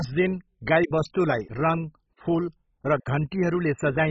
दिन गाईबस्तुलाई रङ, फुल र घन्टीहरूले